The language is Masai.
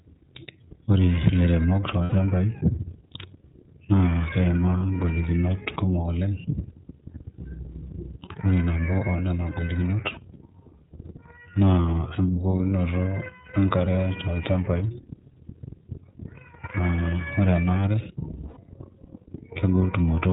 Ore ilairemok tolchambai naa keeimaa ingolikinot kumok oleng' ore nabo onena golikinot naa embukokinonto enkare tolchambai naa ore ena are kegol tumoto